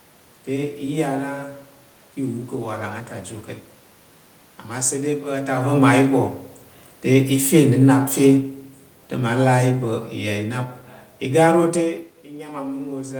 te i ya na ki iwal ka̱ awalang ata jo ka̱t. Amma sai dai i n’ap. Iga ro te m nyan oga amung oza̱